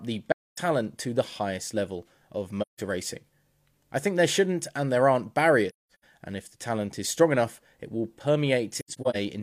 the best talent to the highest level of motor racing. I think there shouldn't and there aren't barriers and if the talent is strong enough, it will permeate its way